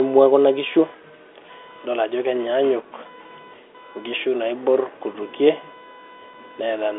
emua ekuna kishu nidol ajo kenyaanyuk nkishu naiborr kutukie neeta